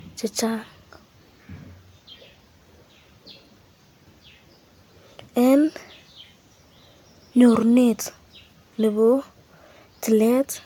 chechang ,eng nyorunet nebo toilet